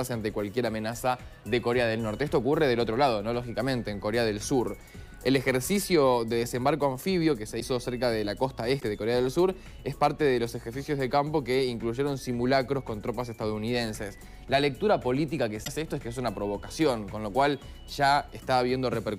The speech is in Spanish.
ante cualquier amenaza de Corea del Norte. Esto ocurre del otro lado, no lógicamente, en Corea del Sur. El ejercicio de desembarco anfibio que se hizo cerca de la costa este de Corea del Sur es parte de los ejercicios de campo que incluyeron simulacros con tropas estadounidenses. La lectura política que hace esto es que es una provocación, con lo cual ya está habiendo